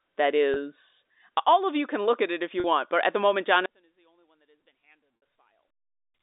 that is. All of you can look at it if you want, but at the moment, Jonathan is the only one that has been handed this file.